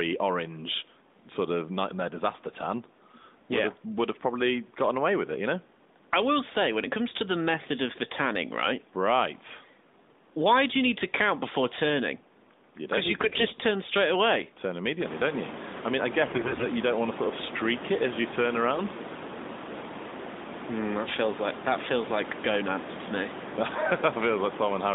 orange sort of nightmare disaster tan, would, yeah. have, would have probably gotten away with it, you know? I will say, when it comes to the method of the tanning, right? Right. Why do you need to count before turning? Because you, you could just turn straight away. Turn immediately, don't you? I mean, I guess, is it that you don't want to sort of streak it as you turn around? Hmm, that feels like that feels like gonads to me. feels like Tom and